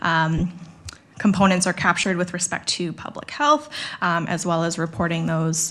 um, components are captured with respect to public health, as well as reporting those